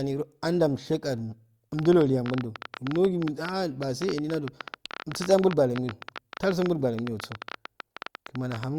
amdashegani imdilolu angul ddo miro gani ahah ilpaseh en nando umsose angol gwanenguko talsugolgwaneugumo so kmani ahamo